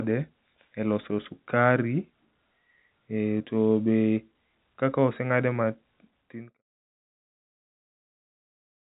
kode e loso sukari to be kakosenga'do matin kamae ni be inyal